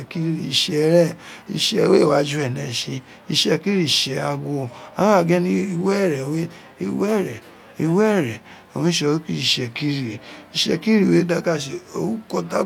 kiri itse we ee wa ju ene tsi itsekiri itse agho gwo wo ma gin iewere iewere iewere owan re tse oniko itse kiri itse kiri we